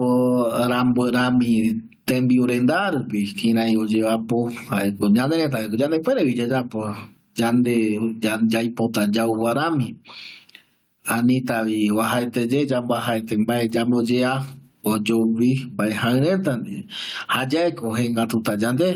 rami tembiu renda rupi kirai oyeapo ñane rëtapeko yande puerevi yayapo yande yaipota yauva rami anitavi oajaeteye yamboajaete yamboyea oyougui mbae jaƚ reta ndie jayaeko jengätuta yande